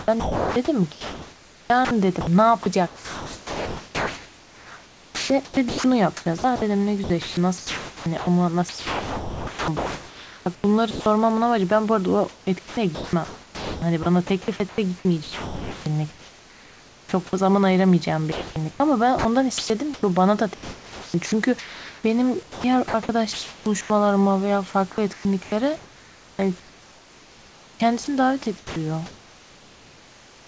ben de ona dedim ki yarın dedim ne yapacaksınız dedim bak işte dedi şunu yapacağız ha dedim ne güzel işte nasıl hani ona nasıl kayıt olunuyor falan bak bak bunları sormamın amacı ben bu arada o etkinliğe gitmem yarın hani bana teklif etse gitmeyeceğim bir etkinlik çok zaman ayıramayacağım bir etkinlik ama ben ondan istedim ki o bana da teklif etsin çünkü benim diğer arkadaş buluşmalarıma veya farklı etkinliklere hani kendisini davet ettiriyor.